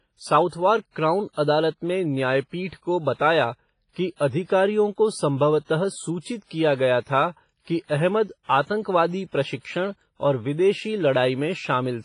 Southwark Crown अदालत में न्यायपीठ को बताया कि अधिकारियों को संभवतः सूचित किया गया था कि अहमद आतंकवादी प्रशिक्षण और विदेशी लड़ाई में शामिल